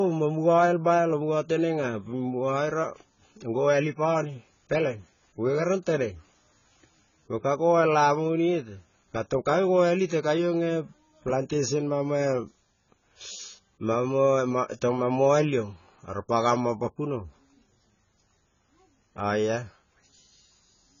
muna tenen a el bailo pa erio noal ipon mune gerel tenen ko ka noal a moni ete pa to ka gerel noal ite tesen mon mo al von oro pa gamon pa punuon, oia